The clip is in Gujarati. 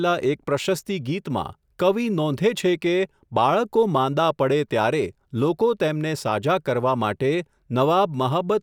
એક પ્રશસ્તી ગીતમાં, કવિ નોંધે છે કે, બાળકો માંદા પડે ત્યારે, લોકો તેમને સાજા કરવા માટે, નવાબ